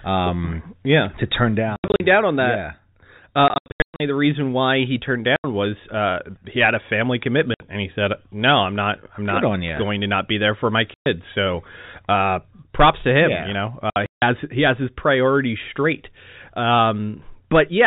Um, yeah, to turn down, doubling down on that. Yeah. Uh, apparently, the reason why he turned down was uh, he had a family commitment, and he said, "No, I'm not. I'm not going to not be there for my kids." So, uh, props to him. Yeah. You know, uh, he has he has his priorities straight. Um, but yeah,